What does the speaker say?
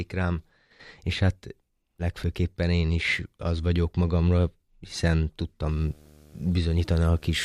rám, és hát legfőképpen én is az vagyok magamra hiszen tudtam bizonyítani a kis